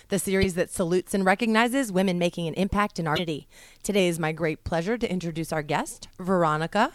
the series that salutes and recognizes women making an impact in our community. Today is my great pleasure to introduce our guest, Veronica